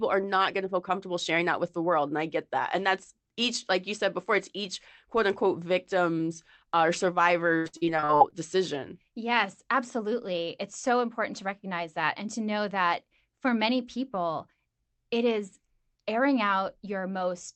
are not going to feel comfortable sharing that with the world. And I get that. And that's each, like you said before, it's each quote unquote victim's uh, or survivor's, you know, decision. Yes, absolutely. It's so important to recognize that and to know that for many people, it is airing out your most